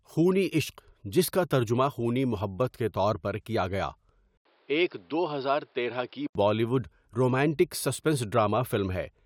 خونی عشق، جس کا ترجمہ خونی محبت کے طور پر کیا گیا، ایک دو ہزار تیرہ کی Bollywood romantic suspense drama film ہے